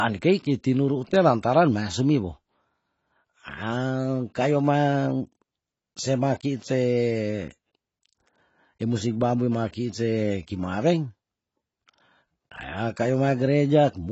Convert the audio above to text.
taan kei ki tinuru te lantaran mea sumiwo kayo maan semakit se e musik bambu maakit se kimaweng ayah kayuma gereja kimu